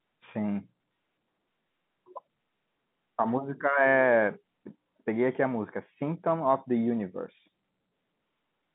sim. A música é, peguei aqui a música, Symptom of the Universe.